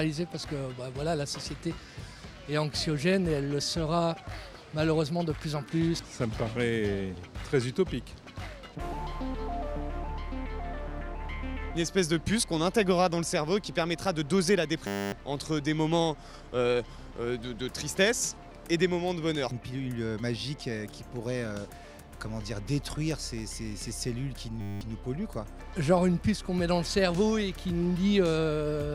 parce que bah, voilà, la société est anxiogène et elle le sera malheureusement de plus en plus. Ça me paraît très utopique. une espèce de puce qu'on intégrera dans le cerveau qui permettra de doser la dépression entre des moments euh, euh, de, tristesse et des moments de bonheur. Une pilule euh, magique qui pourrait comment dire, détruire ces, cellules qui nous, polluent. Quoi. Genre une puce qu'on met dans le cerveau et qui nous dit je